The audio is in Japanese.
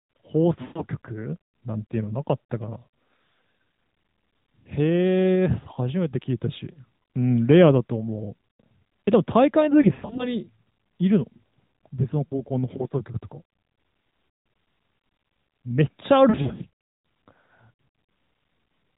放送局なんていうのなかったから。へえ、初めて聞いたし。うん、レアだと思う。え、でも大会の時そんなにいるの別の高校の放送局とか。めっちゃあるじゃん。